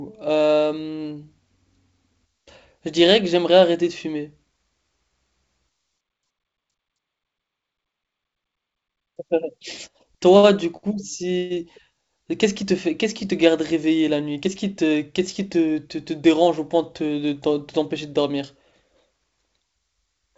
euh, je dirais que j'aimerais arrêter de fumer. Toi, du coup, si Et Qu'est-ce qui te fait, qu'est-ce qui te garde réveillé la nuit? Qu'est-ce qui te, qu'est-ce qui te, te, te dérange au point de te- de t'en- de t'empêcher de dormir?